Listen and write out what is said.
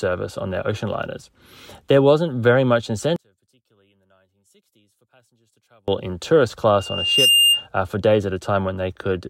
service on their ocean liners. There wasn't very much incentive, particularly in the 1960s, for passengers to travel in tourist class on a ship uh, for days at a time when they could